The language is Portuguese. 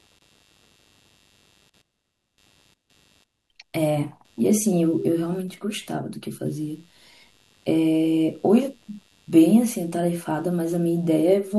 É, e assim, eu, eu realmente gostava do que eu fazia. É, hoje, eu tô bem assim, atarefada, mas a minha ideia é